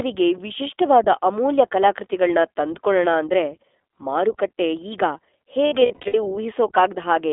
ವಿಶಿಷ್ಟವಾದ ಅಮೂಲ್ಯ ಕಲಾಕೃತಿಗಳ್ನ ತಂದ್ಕೊಳಣ ಅಂದ್ರೆ ಮಾರುಕಟ್ಟೆ ಈಗ ಹೇಗೇಂತ್ಲೇ ಊಹಿಸೋಕಾಗ್ದ್ ಹಾಗೆ